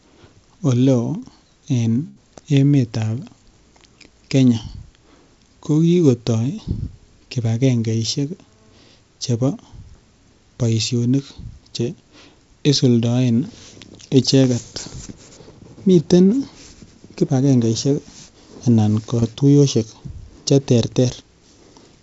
eleo en emetab kenya kokikotoi kipakengeisiek chebo boisionik che isuldoen icheket miten kipakengeisiek anan katuiyosiek cheterter